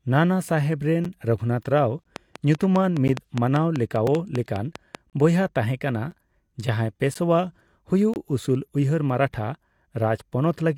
ᱱᱟᱱᱟᱥᱟᱦᱮᱵ ᱨᱮᱱ ᱨᱚᱜᱷᱩᱱᱟᱛᱷ ᱨᱟᱣ ᱧᱩᱛᱩᱢᱟᱱ ᱢᱤᱫ ᱢᱟᱱᱟᱣ ᱞᱮᱠᱟᱣᱜ ᱞᱮᱠᱟᱱ ᱵᱚᱭᱦᱟᱭ ᱛᱟᱦᱮᱸᱠᱟᱱᱟ, ᱡᱟᱦᱟᱭ ᱯᱮᱥᱳᱭᱟ ᱦᱩᱭᱩᱜ ᱩᱥᱩᱞ ᱩᱭᱦᱟᱹᱨ ᱢᱟᱨᱟᱴᱷᱟ ᱨᱟᱡᱯᱚᱱᱚᱛ